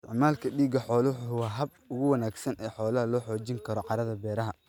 Isticmaalka digada xooluhu waa habka ugu wanaagsan ee loo xoojin karo carrada beeraha.